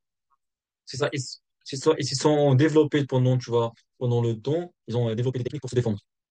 C'est ça. Ils, c'est ça. Ils se sont développés pendant, tu vois, pendant le temps. Ils ont euh, développé des techniques pour se défendre.